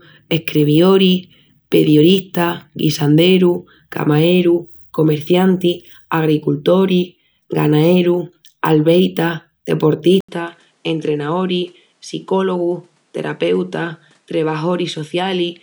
escrevioris, pedioristas, guisanderus, camarerus, comerciantis, agricultoris, ganaerus, albeitas, deportistas, estrenaoris, sicológus, terapeutas, trebajoris socialis,